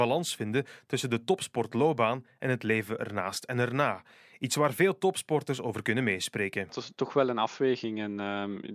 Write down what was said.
balans vinden tussen de topsportloopbaan en het leven ernaast en erna. Iets waar veel topsporters over kunnen meespreken. Het is toch wel een afweging, en, ehm,